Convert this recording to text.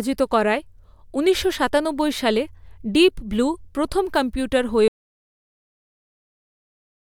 পরাজিত করায় ঊনিশশো সাতানব্বই সালে ডিপ ব্লু প্রথম কম্পিউটার হয়ে